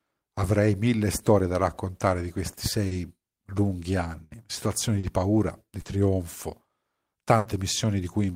Avrei mille storie da raccontare di questi sei lunghi anni, situazioni di paura, di trionfo, tante missioni di cui